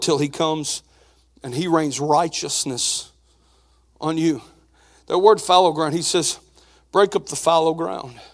till he comes and he rains righteousness on you. That word fallow ground, he says, break up the fallow ground.